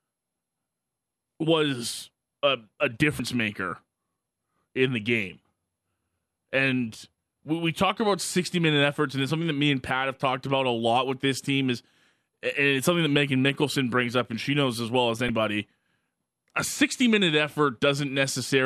was a, a difference maker in the game. And we, we talk about 60 minute efforts, and it's something that me and Pat have talked about a lot with this team is – and it's something that Megan Mickelson brings up, and she knows as well as anybody. A 60 minute effort doesn't necessarily